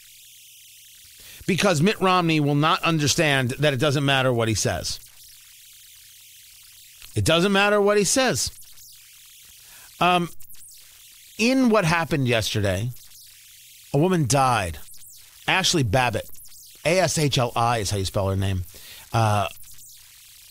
Because Mitt Romney will not understand that it doesn't matter what he says. It doesn't matter what he says. Um, in what happened yesterday, a woman died. Ashli Babbitt, A S H L I is how you spell her name, uh,